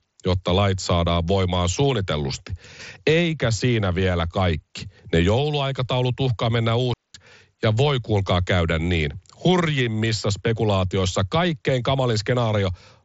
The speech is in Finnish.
jotta lait saadaan voimaan suunnitellusti. Eikä siinä vielä kaikki. Ne jouluaikataulut uhkaa mennä uusiksi ja voi kuulkaa käydä niin. Hurjimmissa spekulaatioissa kaikkein kamalin skenaario